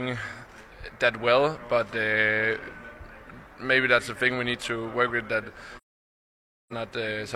that well, but. Uh, maybe that's the thing we need to work with. That not uh,